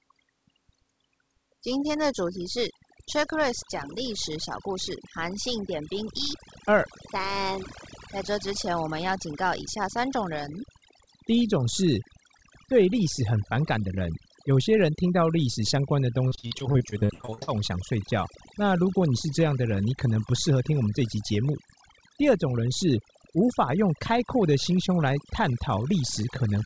今天的主题是 Trick Race 讲历史小故事——韩信点兵一。二三，在这之前，我们要警告以下三种人：第一种是对历史很反感的人，有些人听到历史相关的东西就会觉得头痛，想睡觉。那如果你是这样的人，你可能不适合听我们这集节目。第二种人是无法用开阔的心胸来探讨历史可能